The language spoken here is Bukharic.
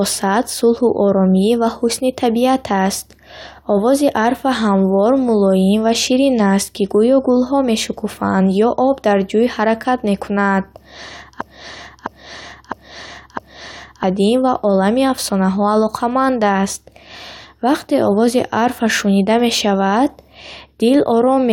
нафосат, сулҳу оромӣ ва ҳусни табиат аст. Овози арфа ҳамвор, мулоим ва ширин аст, ки гӯё гулҳо мешукуфанд ё об дар ҷӯй ҳаракат мекунад. қадим ва олами афсонаҳо алоқаманд аст. Вақте овози арфа шунида мешавад, дил ором